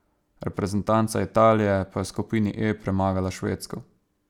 Reprezentanca Italije pa je v skupini E premagala Švedsko.